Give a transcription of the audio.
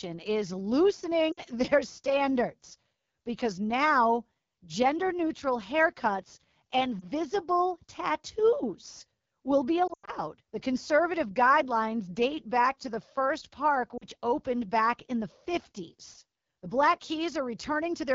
is loosening their standards because now gender neutral haircuts and visible tattoos will be allowed. The conservative guidelines date back to the first park, which opened back in the 50s. The Black Keys are returning to their